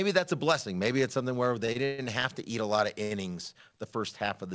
that's a blessing. Maybe it's something where they didn't have to eat a lot of innings the first half of the